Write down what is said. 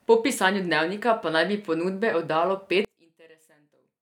Po pisanju Dnevnika pa naj bi ponudbe oddalo pet interesentov.